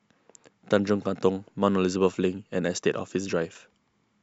Tanjong Katong Mount Elizabeth Link and Estate Office Drive